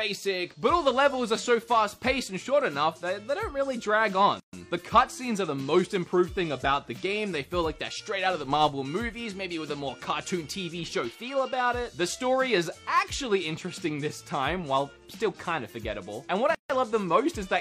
basic, but all the levels are so fast paced and short enough that they don't really drag on. The cutscenes are the most improved thing about the game, they feel like they're straight out of the Marvel movies, maybe with a more cartoon TV show feel about it. The story is actually interesting this time, while still kind of forgettable. And what I love the most is that